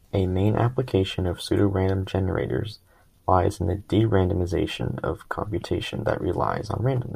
A main application of pseudorandom generators lies in the de-randomization of computation that relies on randomness.